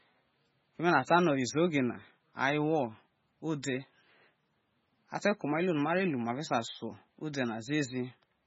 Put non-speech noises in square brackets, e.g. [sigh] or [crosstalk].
[unintelligible] keme na ata no mai izoge no ai wo̱ ode a te ko mai iluo no ma re lu ma ve su ode̱ na ziezi